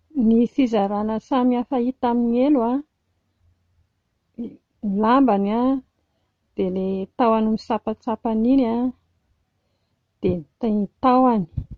Ny fizarana samihafa hita amin'ny elo a, ny lambany a, dia ilay tahony misampantsampana iny a, dia ny tahony,